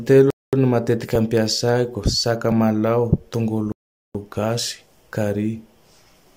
telo ny matetiky ampiasaiko: sakamalao, tongolo gasy, curry.